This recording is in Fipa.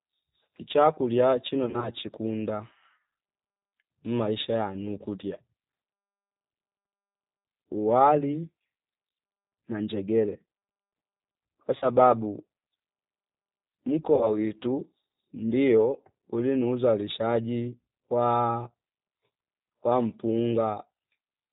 Ichakulia chino na chikunda mmaisha yanu kutia uwali na njegere kwasababu mko wawitu ndio uli nuzalishaji wa- wampunga